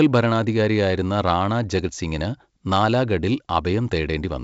ഭരണാധികാരിയായിരുന്ന റാണാ ജഗത് സിങ്ങിന് നാലാഗഡിൽ അഭയം തേടേണ്ടി വന്നു.